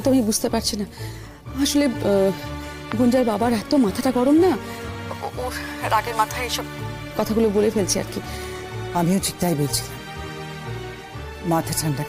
তো আমি বুঝতে পারছি না আসলে গুঞ্জার বাবার এত মাথাটা গরম না রাগের মাথায় এইসব কথাগুলো বলে ফেলছি আর কি আমিও ঠিক তাই বলছিলাম মাথা ঠান্ডা